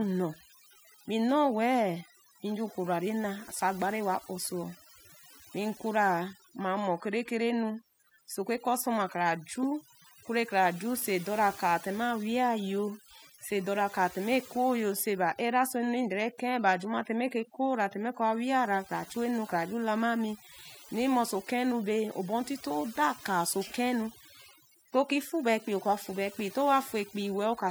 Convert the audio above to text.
knou, be knou wel we jun nkru-u rena oso agba rewal arsō bde kru-u ma mou ɛke-ɛke-ri ɛnu sa oku customer kra juu bay dorakaa tema oku aweyor say dorakaa tema ɛkoo-yor arre so ɛnu redor-be kee ba juma tema ɛkoo-oh tema oku aweena kra chunu kra june lamama re morso okenu be obor teto dorkaa so okenu tooke fubar ɛkpii to wa fal ba wel oka